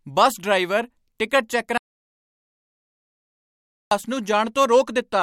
ਬੱਸ driver ticket ਚੈਕਰਾਂ ਬੱਸ ਨੂੰ ਜਾਣ ਤੋਂ ਰੋਕ ਦਿੱਤਾ।